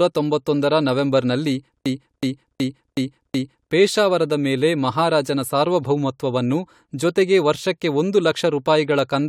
ತೊಂಬತ್ತೊಂದರ ನವೆಂಬರ್ನಲ್ಲಿ, ಪೇಶಾವರದ ಮೇಲೆ ಮಹಾರಾಜನ ಸಾರ್ವಭೌಮತ್ವವನ್ನು, ಜೊತೆಗೆ ವರ್ಷಕ್ಕೆ ಒಂದು ಲಕ್ಷ ರೂಪಾಯಿಗಳ